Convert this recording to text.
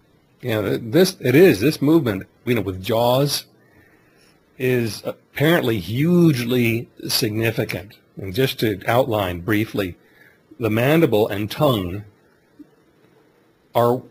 Yeah, this it is. This movement, you know, with Jaws, is apparently hugely significant. And just to outline briefly, the mandible and tongue are